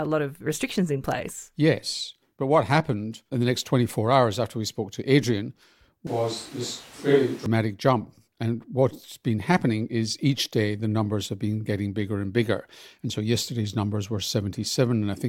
lot of restrictions in place. Yes. But what happened in the next 24 hours after we spoke to Adrian was this fairly dramatic jump. And what's been happening is each day the numbers have been getting bigger and bigger. And so yesterday's numbers were 77, and I think